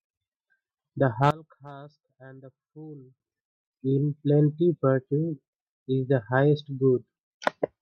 The hull husk and the full in plenty Virtue is the highest good